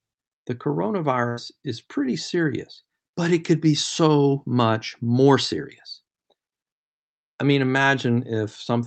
the coronavirus is pretty serious but it could be so much more serious. I mean, imagine if something